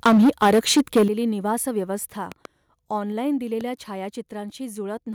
आम्ही आरक्षित केलेली निवास व्यवस्था ऑनलाइन दिलेल्या छायाचित्रांशी जुळत